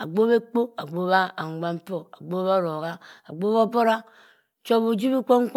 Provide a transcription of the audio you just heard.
akbowehkpo agbowa agbangbang por aaowo aroha obowo obarah chow joiwi kpon